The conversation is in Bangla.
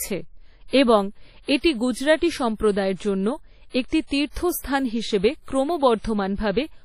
এবং এটি গুজরাটি সম্প্রদায়ের জন্য একটি তীর্থস্থান হিসাবে ক্রমবর্ধমানভাবে